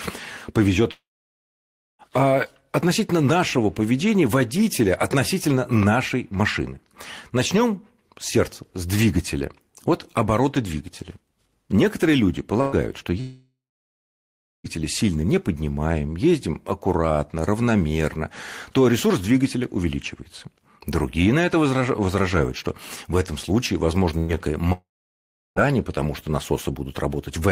повезет А относительно нашего поведения водителя, относительно нашей машины. Начнем с сердца, с двигателя. Вот обороты двигателя. Некоторые люди полагают, что двигателя сильно не поднимаем, ездим аккуратно, равномерно, то ресурс двигателя увеличивается. Другие на это возражают, что в этом случае возможно некое голодание, потому что насосы будут работать в